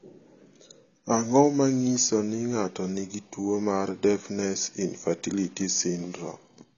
Ang�o ma nyiso ni ng�ato nigi tuo mar Deafness infertility syndrome?